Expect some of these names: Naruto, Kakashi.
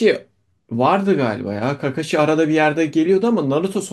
vardı galiba ya. Kakashi arada bir yerde geliyordu ama Naruto